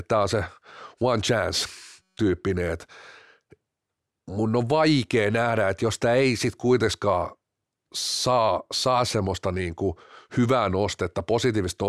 että tämä on se one chance tyyppinen, että mun on vaikea nähdä, että jos tämä ei sitten kuitenkaan saa, saa semmoista niin kuin hyvää nostetta, positiivista